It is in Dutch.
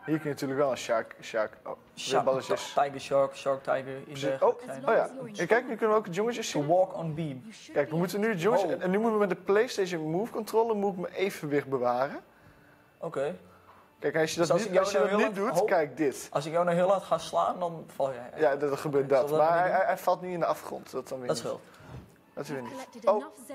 Hier kun je natuurlijk wel een shark, shark, oh, Tiger shark, shark tiger in de... Oh, oh ja. En kijk, nu kunnen we ook de jongetjes zien. Walk on beam. Kijk, we moeten nu de jongetjes... En nu moet we met de PlayStation Move controller moet ik mijn evenwicht bewaren. Oké. Kijk, als je dat dus niet, als je nou doet, kijk dit. Als ik jou nou heel hard ga slaan, dan val jij. Ja, dat, gebeurt dat. maar hij, valt niet in de afgrond. Dat, dan weer dat scheelt. Dat is weer niet. Oh.